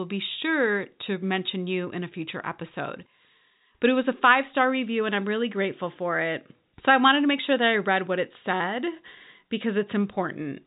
be sure to mention you in a future episode. But it was a five star review, and I'm really grateful for it. So I wanted to make sure that I read what it said because it's important.